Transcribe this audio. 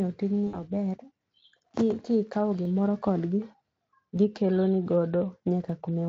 tijni ober, ki kikaw gimoro kodgi, gikelo ni godo nyaka kumi